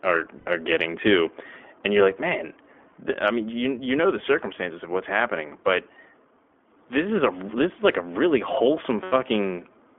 are are getting too, and you're like, man, th- I mean, you you know the circumstances of what's happening, but this is a this is like a really wholesome fucking